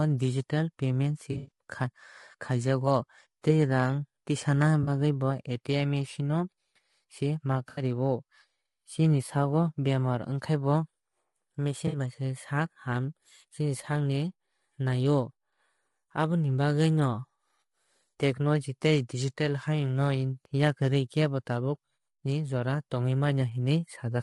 digital payment se khaijago tei raang tisana bagwui bo ATM machine o se ma kari o. Chini sago bemar ongkhai bo machine bai se sak ham chini saak ni nai o. Aboni bagwui no technology tei digital hayung no yakarwui kebo tabuk ni jora tongwui man ya hinoi sajakha.